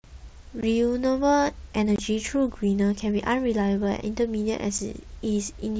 renewable energy though greener can be unreliable intermittent as is